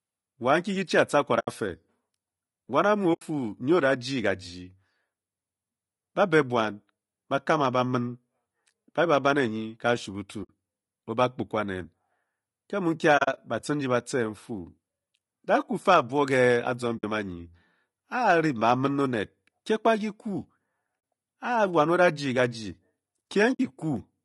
wa nki ki chi a-tce a-kwure a-fee. wan a-mu o-fuu nyi o-da jigaji. ba be buan ba kama ba mmend. ba uip ba ba banyi ke ashibutu, o ba kpoe kwan nen. ke mu kia ba tcen gi batce n-uu denghe ku-fe ebuo ke a-zong biem anyin a-a-ri mbe ba mmend oned kia kpa ktku. a-wan o-da jigaji. kien kiku.